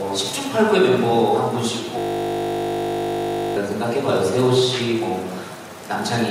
어, 1중팔구의 멤버 한 분씩 좋겠다 생각해봐요. 세호 씨, 뭐, 남창희